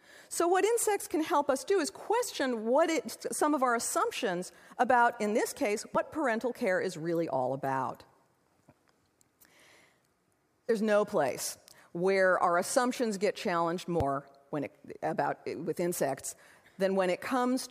So what insects can help us do is question what it, some of our assumptions about, in this case, what parental care is really all about. there's no place where our assumptions get challenged more when it, about, with insects than when it comes